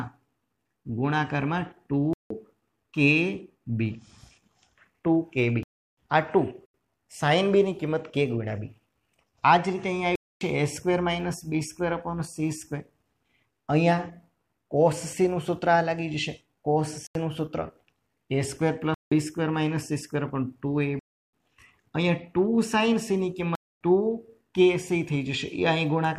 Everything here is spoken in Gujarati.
ગુણાકારમાં ટુ કે બી ટુ કે બી આ ટુ સાઇન બીની કિંમત કે ગુણ્યા બી આ જ રીતે અહીંયા જશે A square minus B square upon C square અહીંયા કોસ સીનું સૂત્ર આ લાગી જશે કોસ સીનું સૂત્ર A square plus B square minus C square પણ ટુ એ અહીંયા ટુ સાઇન સીની કિંમત ટુ કે સી થઈ જશે એ અહીં ગુણાકારમાં